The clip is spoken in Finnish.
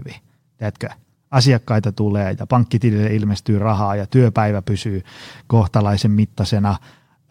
hyvin, Teetkö? Asiakkaita tulee ja pankkitilille ilmestyy rahaa ja työpäivä pysyy kohtalaisen mittaisena.